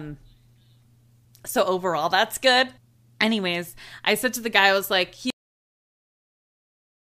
so overall that's good. Anyways, I said to the guy I was like he's